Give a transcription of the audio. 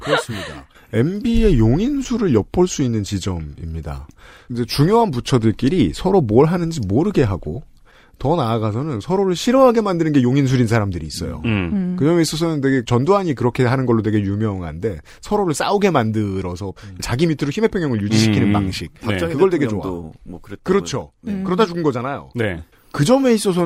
그렇습니다. MB의 용인수를 엿볼 수 있는 지점입니다. 이제 중요한 부처들끼리 서로 뭘 하는지 모르게 하고 더 나아가서는 서로를 싫어하게 만드는 게 용인술인 사람들이 있어요. 음. 음. 그 점에 있어서는 되게 전두환이 그렇게 하는 걸로 되게 유명한데 서로를 싸우게 만들어서 음. 자기 밑으로 힘의 평형을 유지시키는 음. 방식. 네. 그걸 되게 좋아. 뭐 그렇죠. 네. 그러다 죽은 거잖아요. 네. 그 점에 있어서는